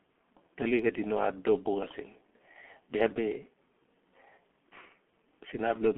tali xadi no adodo buxa siin. Biabi siin abala